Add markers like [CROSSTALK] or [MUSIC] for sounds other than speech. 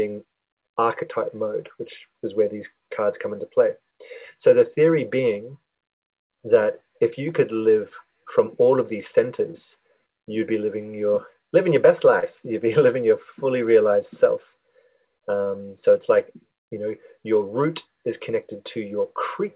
being archetype mode, which is where these cards come into play. So the theory being that if you could live from all of these centers, you'd be living your living your best life. [LAUGHS] you would be living your fully realized self. Um, so it's like, you know, your root is connected to your creature.